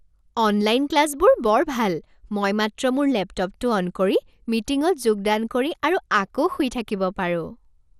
Online ক্লাছবোৰ বৰ ভাল। মই মাত্ৰ মোৰ লেপটপটো অন কৰি, মিটিঙত যোগদান কৰি আৰু আকৌ শুই থাকিব পাৰোঁ।